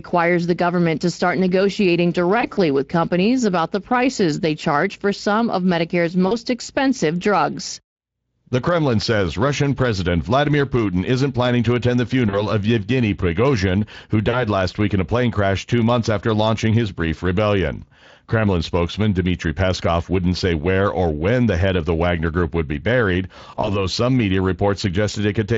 requires the government to start negotiating directly with companies about the prices they charge for some of Medicare's most expensive drugs. The Kremlin says Russian President Vladimir Putin isn't planning to attend the funeral of Yevgeny Prigozhin, who died last week in a plane crash two months after launching his brief rebellion. Kremlin spokesman Dmitry Peskov wouldn't say where or when the head of the Wagner Group would be buried, although some media reports suggested it could take